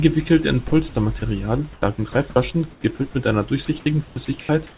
Eingewickelt in Polstermaterial lagen drei Flaschen, gefüllt mit einer durchsichtigen Flüssigkeit,